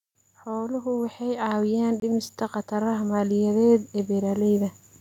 Xooluhu waxay caawiyaan dhimista khataraha maaliyadeed ee beeralayda.